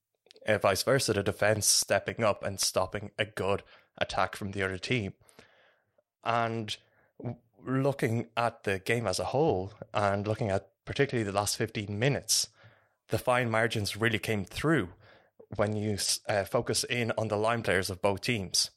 and vice versa, the defense stepping up and stopping a good attack from the other team. And looking at the game as a whole and looking at particularly the last 15 minutes, the fine margins really came through when you uh, focus in on the line players of both teams.